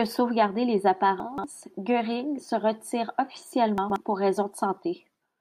sauvegarder les apparences, Göring se retire officiellement pour raisons de santé.